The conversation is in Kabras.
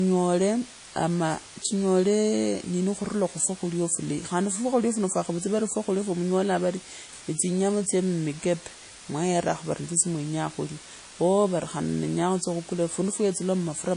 chinyole ama chinyobe nini khurula mufwakhula fuleyi khandi fwa khuaca funo fukhava tsa furi fwakhuka pwa munyolaa weri etsinyona tsya mmikebe mwayerakho vari nitsyo tsya mwenyaa khulya oooh veri nenyaa khutsyo khukula fundu fwayetsala mafura